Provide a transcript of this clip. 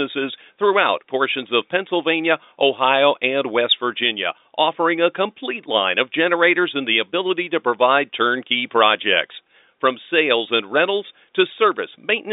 businesses throughout portions of Pennsylvania, Ohio, and West Virginia, offering a complete line of generators and the ability to provide turnkey projects from sales and rentals to service, maintenance,